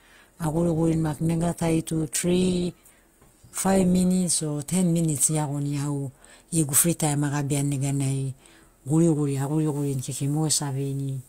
agurigurini maki nega tai tu tri fai minits o ten minits eagoni au gegu fritaim agabiani neganai guriguri agurigurini kekei mogesi aveini